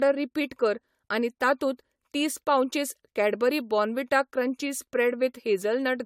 order repeat कर आनी तातूंत तीस पाउंचीस Cadbury Bournvita crunchy spread with hazelnut